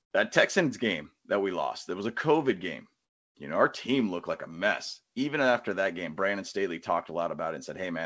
that Texans game that we lost, there was a COVID game. You know, our team looked like a mess. Even after that game, Brandon Staley talked a lot about it and said, Hey, man,